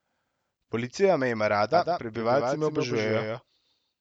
Policija me ima rada, prebivalci me obožujejo.